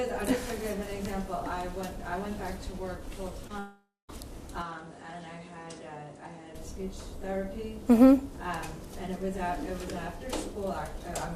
I just to give an example, I went, I went back to work full-time, um, and I had, uh, I had speech therapy. Mm-hmm. Um, and it was at, it was after school, I, uh, I'm